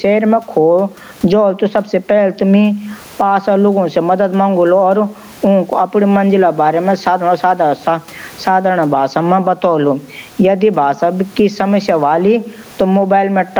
शहर मं खो जाऊं, तो पहले मं पास के लोगन स मदद मांगूंगा। उन्को अपनी मंजिल बारे मं साधारण और सादा शब्दन मं बताऊंगा। जदि भाषा की समस्या हो, तो मोबाइल में